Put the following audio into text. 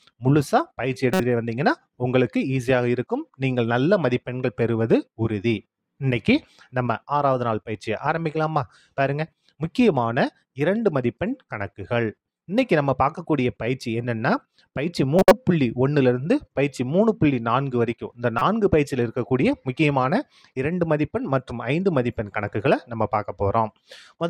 முழுசாக பயிற்சி எடுத்துகிட்டே வந்தீங்கன்னா உங்களுக்கு ஈஸியாக இருக்கும் நீங்கள் நல்ல மதிப்பெண்கள் பெறுவது உறுதி இன்னைக்கு நம்ம ஆறாவது நாள் பயிற்சியை ஆரம்பிக்கலாமா பாருங்க முக்கியமான இரண்டு மதிப்பெண் கணக்குகள் இன்றைக்கி நம்ம பார்க்கக்கூடிய பயிற்சி என்னென்னா பயிற்சி மூணு புள்ளி ஒன்றுலேருந்து பயிற்சி மூணு புள்ளி நான்கு வரைக்கும் இந்த நான்கு பயிற்சியில் இருக்கக்கூடிய முக்கியமான இரண்டு மதிப்பெண் மற்றும் ஐந்து மதிப்பெண் கணக்குகளை நம்ம பார்க்க போகிறோம்